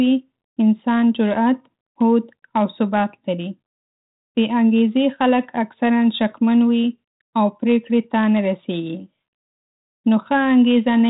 وي، انسان جرئت، هوډ او ثبات لري. بې‌انګېزې خلک اکثراً شکمن وي او پرېکړې ته نه رسیږي. نو ښه انګېزه نه